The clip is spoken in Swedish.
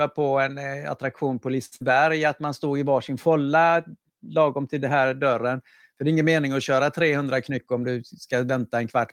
på en eh, attraktion på Liseberg, att man stod i varsin folla lagom till den här dörren. För det är ingen mening att köra 300 knyck om du ska vänta en kvart